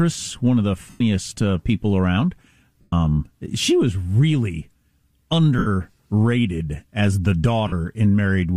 actress, one of the funniest uh, people around, um, she was really underrated as the daughter in Married